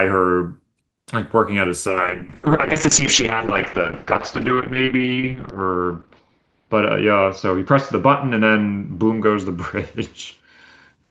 her like working at his side, or I guess to see if she had like the guts to do it, maybe. Or but uh, yeah, so he presses the button and then boom goes the bridge.